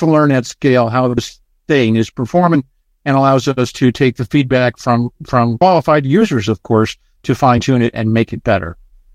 to learn at scale how this thing is performing and allows us to take the feedback from, from qualified users, of course, to fine tune it and make it better.